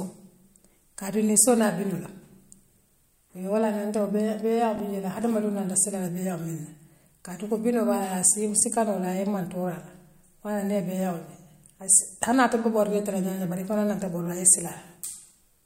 kaaduŋ niissoo na yo woo lee a tina nte woo beaŋ bee yaa puri ye hadama duna nte siila beaŋ minna kaatu ko bino baa ayaa hani ate numboor bee tara ňaami bari ifanaŋ man tara borla yee sii la.